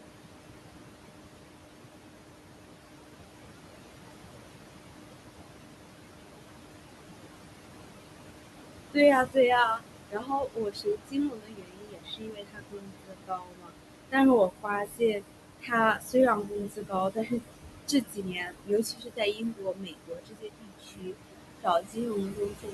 对呀，对呀，然后我学金融的原因也是因为他工资高嘛，但是我发现他虽然工资高，但是这几年，尤其是在英国、美国这些地区，找金融的工作